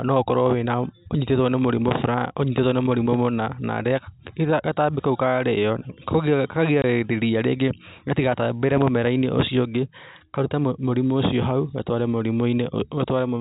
no ũkorwo ũnyitĩtwo nĩ mũrimũ ũnyitĩtwo nĩ mũrimũ mũna, na rĩrĩa gatambi kau karĩo, kagiragĩrĩria rĩngĩ gatigatambĩre mũmera-inĩ ucio ũngĩ , karute mũrimũ ũcio hau, gatware mũrimũ-inĩ, gatware